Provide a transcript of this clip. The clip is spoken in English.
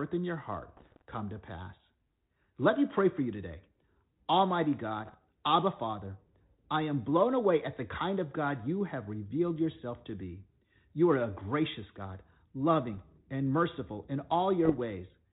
in your heart come to pass. Let me pray for you today. Almighty God, Abba Father, I am blown away at the kind of God you have revealed yourself to be. You are a gracious God, loving and merciful in all your ways.